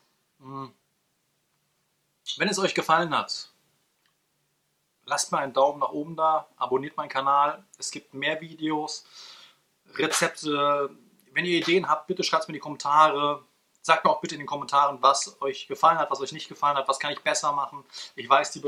Hm. Wenn es euch gefallen hat, lasst mir einen Daumen nach oben da, abonniert meinen Kanal. Es gibt mehr Videos, Rezepte. Wenn ihr Ideen habt, bitte schreibt es mir in die Kommentare. Sagt mir auch bitte in den Kommentaren, was euch gefallen hat, was euch nicht gefallen hat, was kann ich besser machen. Ich weiß, die